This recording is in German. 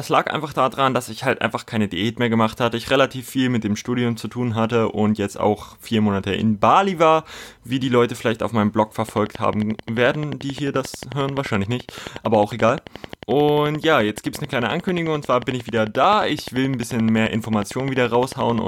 das lag einfach daran, dass ich halt einfach keine Diät mehr gemacht hatte, ich relativ viel mit dem Studium zu tun hatte und jetzt auch vier Monate in Bali war, wie die Leute vielleicht auf meinem Blog verfolgt haben werden, die hier das hören, wahrscheinlich nicht, aber auch egal. Und ja, jetzt gibt es eine kleine Ankündigung und zwar bin ich wieder da. Ich will ein bisschen mehr Informationen wieder raushauen